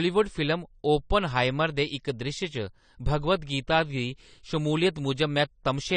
Hollywood film 'Oppenheimer' दे इक द्रिश्श च भगवद गीता दी शमूलियत मूजब में तमशे